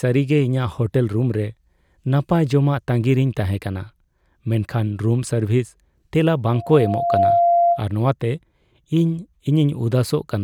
ᱥᱟᱹᱨᱤᱜᱮ ᱤᱧᱟᱹᱜ hotel room ᱨᱮ ᱱᱟᱯᱟᱭ ᱡᱚᱢᱟᱜ ᱛᱟᱸᱜᱤ ᱨᱮᱧ ᱛᱟᱦᱮ ᱠᱟᱱᱟ, ᱢᱮᱱᱠᱷᱟᱱ ᱨᱩᱢ ᱥᱟᱨᱵᱷᱤᱥ ᱛᱮᱞᱟ ᱵᱟᱝᱠᱚ ᱮᱢᱚᱜ ᱠᱟᱱᱟ ᱟᱨ ᱱᱚᱶᱟᱛᱮ ᱤᱧ ᱤᱧᱤᱧ ᱩᱫᱟᱹᱥᱚᱜ ᱠᱟᱱᱟ